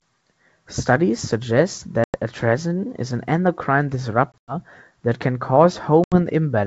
Studies suggest that atrazine is an endocrine disruptor that can cause hormone